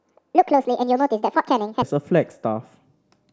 look closely and you'll notice that Fort Canning has a flagstaff